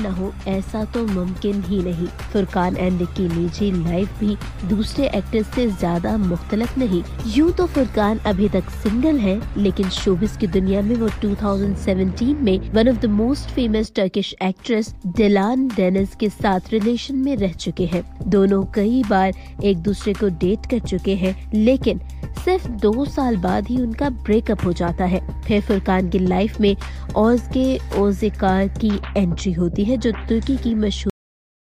न हो ऐसा तो मुमकिन ही नहीं फुरकान एंड की निजी लाइफ भी दूसरे एक्टर्स से ज्यादा मुख्तलफ नहीं यूँ तो फुरकान अभी तक सिंगल है लेकिन शोबिस की दुनिया में वो 2017 में one of the most famous Turkish actress Dilan Deniz के साथ रिलेशन में रह चुके हैं दोनों कई बार एक दूसरे को डेट कर चुके हैं लेकिन सिर्फ दो साल बाद ही उनका ब्रेकअप हो जाता है फिर फुरकान की लाइफ में ओज के ओजिकार की एंट्री होती है जो तुर्की की मशहूर एक्ट्रेस